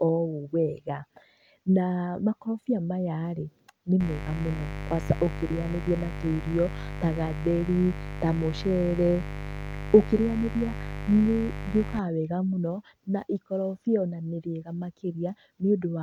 o ũũ wega. Na makorobia maya rĩ nĩ mega mũno kwanca ũkĩrĩnyanĩria na tũirio ta gatheri, ta mũcere, ũkĩrĩnyanĩria nĩrĩũkaga wega mũno na ikorobia nĩ rĩega mũno nĩundũ wa